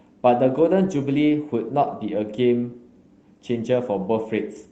but the Golden Jubilee would not be a game changer for birth rates